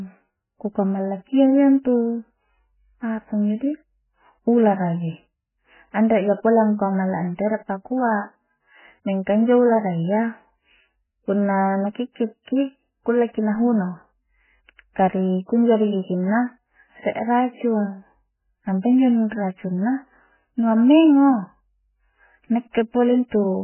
ku kamallakia iyantu apanjo di ulara ji anre ja pole angkua malla antere pakua mingka injo ularayya punna na kikki ki kulle ki nahuno ka ri kunjo ri giginna rie racung nampa injo nu racungna nu ammengo nakkke pole intu